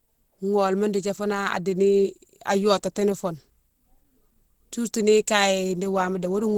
gholma dékdi foune adini, ayotatini foune surtout ni kaye di wame dé woudou